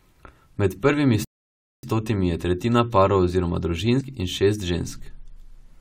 Med prvimi stotimi je tretjina parov oziroma družin in šest žensk.